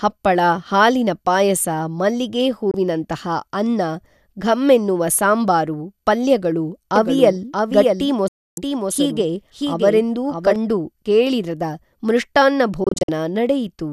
ಹಪ್ಪಳ ಹಾಲಿನ ಪಾಯಸ ಮಲ್ಲಿಗೇ ಹೂವಿನಂತಹ ಅನ್ನ ಘಮ್ಮೆನ್ನುವ ಸಾಂಬಾರು ಪಲ್ಯಗಳು ಅವಿಯಲ್ ಗಟ್ಟಿಮೊಸರು ಹೀಗೆ ಅವರೆಂದೂ ಕಂಡು ಕೇಳಿರದ ಮೃಷ್ಟಾನ್ನ ಭೋಜನ ನಡೆಯಿತು